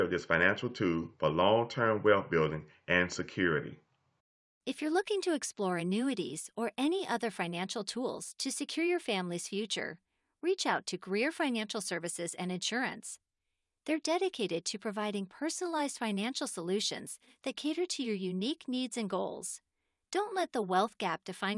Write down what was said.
of this financial tool for long term wealth building and security. If you're looking to explore annuities or any other financial tools to secure your family's future, reach out to Greer Financial Services and Insurance. They're dedicated to providing personalized financial solutions that cater to your unique needs and goals. Don't let the wealth gap define